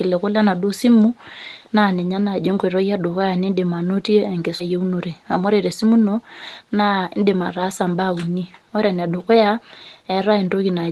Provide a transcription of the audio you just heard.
irkiliku lenasimu na ninye enkoitoi edukua nindim ainotie enkisuma eurmnore amu ore tesimu ino na indim ataasa mbaa uni ore enedukuya eetae entoki naji